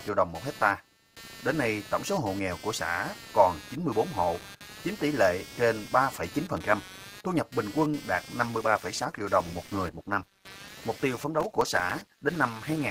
triệu đồng một hecta. Đến nay, tổng số hộ nghèo của xã còn 94 hộ, chiếm tỷ lệ trên 3,9% thu nhập bình quân đạt 53,6 triệu đồng một người một năm. Mục tiêu phấn đấu của xã đến năm